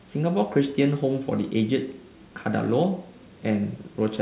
Singapore Christian Home for The Aged Kadaloor and Rochester